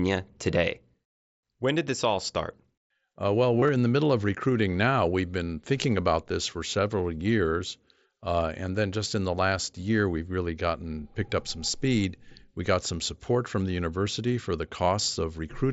today. When did this all start? Uh, well, we're in the middle of recruiting now. We've been thinking about this for several years. Uh, and then just in the last year, we've really gotten picked up some speed. We got some support from the university for the costs of recruiting